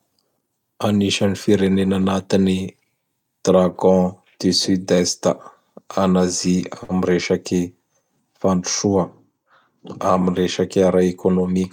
Anisan'ny firenena anatin'ny Dragon du Sud-Est an'Asie am resaky fandrosoa, am resaky ara-ekônômika.